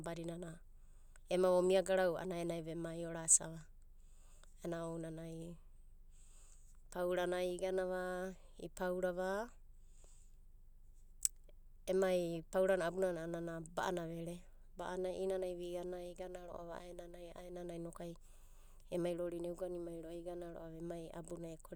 paurana. Ema vomia garau a'ana aenai ai vemai a'ana ounanai paurana iganava ipaurava emai paurana abunana ba'ana vere. Ba'ana i'inanai viga iganaro'a a'aenanai inokai ema rorina euganimai igana ro'ava emai abunai